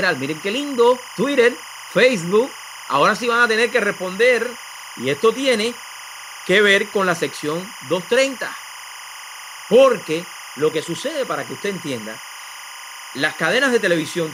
miren qué lindo, Twitter, Facebook, ahora sí van a tener que responder y esto tiene que ver con la sección 230. Porque lo que sucede, para que usted entienda, las cadenas de televisión